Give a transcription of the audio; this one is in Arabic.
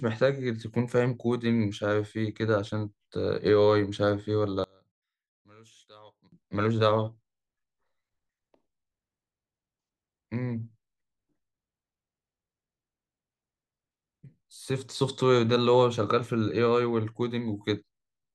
محتاج تكون فاهم كودينج مش عارف ايه كده عشان ت- AI مش عارف ايه ولا ملوش دعوة ملوش دعوة امم سيفت سوفت وير ده اللي هو شغال في ال AI والكودينج وكده